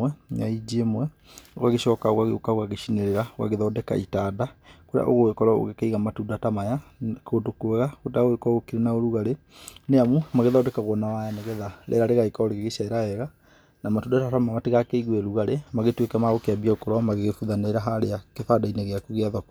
nginya inji ĩmwe ũgagĩcoka ũgoka ũgacinĩrĩa, ũgagĩthondeka itanda kũrĩa ũgũkorwa ũkĩiga matunda ta maya ,kũndũ kwega gũtagũkorwo kwĩna ũrugarĩ nĩamu magĩthondekagwa na waya nĩgetha rĩera rĩgagĩkorwo rĩgĩcera wega na matunda matigakĩigwe ũrugarĩ magĩtuĩke magũkĩambia magĩbuthagĩra harĩa kĩbandainĩ gĩaku kĩa thoko.